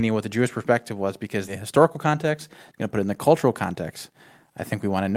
what the Jewish perspective was because the historical context, it's going to put it in the cultural context. I think we want to